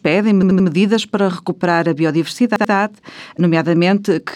pedem medidas para recuperar a biodiversidade, nomeadamente que